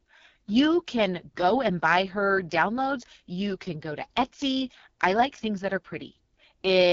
You can go and buy her downloads. You can go to Etsy. I like things that are pretty. It,